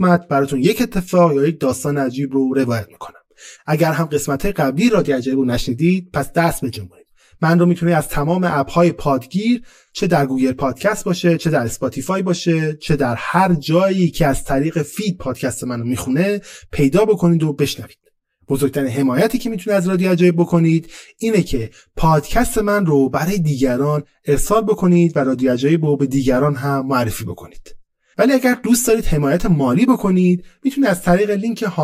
قسمت براتون یک اتفاق یا یک داستان عجیب رو روایت میکنم اگر هم قسمت های قبلی رادیو عجایب رو نشنیدید پس دست بجنبونید من رو میتونید از تمام اپ های پادگیر چه در گوگل پادکست باشه چه در اسپاتیفای باشه چه در هر جایی که از طریق فید پادکست منو میخونه پیدا بکنید و بشنوید بزرگترین حمایتی که میتونید از رادیو عجایب بکنید اینه که پادکست من رو برای دیگران ارسال بکنید و رادیو عجایب رو به دیگران هم معرفی بکنید ولی اگر دوست دارید حمایت مالی بکنید میتونید از طریق لینک هامی